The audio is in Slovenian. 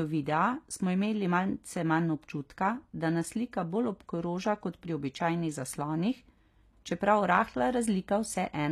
videa smo imeli malce manj občutka, da nas slika bolj obkroža kot pri običajnih zaslonih, čeprav rahla razlika vseeno